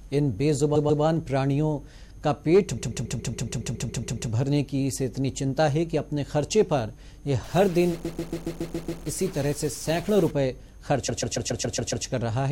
इन बेजुबान प्राणियों का पेट भरने की इसे इतनी चिंता है कि अपने खर्चे पर यह हर दिन इसी तरह से सैकड़ों रुपए खर्च कर रहा